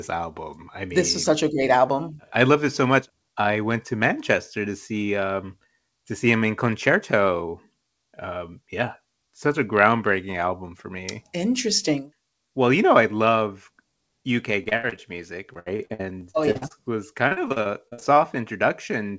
album. I mean, this was such a great album. I love it so much. I went to Manchester to see um, to see him in Concerto. Um, yeah, such a groundbreaking album for me. Interesting. Well, you know, I love UK garage music, right? And oh, this yeah. was kind of a, a soft introduction